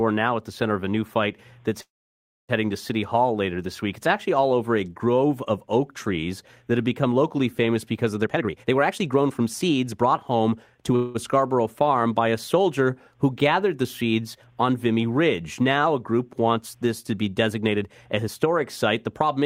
War, now at the center of a new fight that's heading to City Hall later this week. It's actually all over a grove of oak trees that have become locally famous because of their pedigree. They were actually grown from seeds brought home to a Scarborough farm by a soldier who gathered the seeds on Vimy Ridge. Now, a group wants this to be designated a historic site. The problem